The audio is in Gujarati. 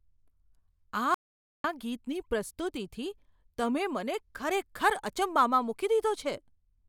આ ગીતની પ્રસ્તુતિથી તમે મને ખરેખર અચંબામાં મૂકી દીધો છે!